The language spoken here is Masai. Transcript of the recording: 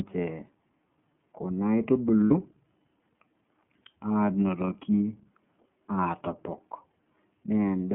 ninche kuna aitubulu aanotoki aataopok. Naa en`daa